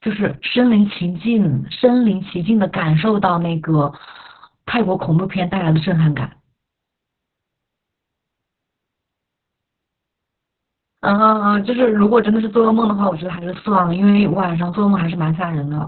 就是身临其境、身临其境的感受到那个泰国恐怖片带来的震撼感。嗯嗯嗯，就是如果真的是做噩梦的话，我觉得还是算了，因为晚上做噩梦还是蛮吓人的。